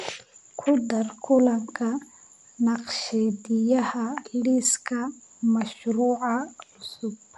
ku dar kulanka naqshadeeyaha liiska mashruuca cusub